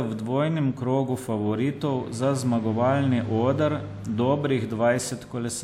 v dvojnem krogu favoritov za zmagovalni oder dobrih dvajset